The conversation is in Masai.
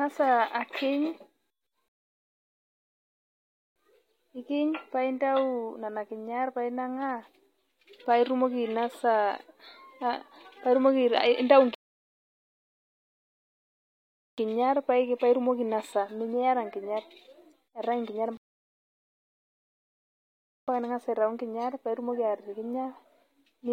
Ing'as akiny, nikiny paintayu nena kinyat paa inang'aa paa itumoki ainosa paa intia inasaa miata nkinyat ning'as aitayu enkinyat